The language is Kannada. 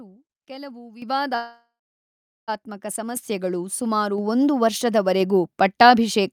ಕೆಲವು ವಿವಾದಾತ್ಮಕ ಸಮಸ್ಯೆಗಳು ಸುಮಾರು ಒಂದು ವರ್ಷದವರೆಗೂ ಪಟ್ಟಾಭಿಷೇಕವನ್ನು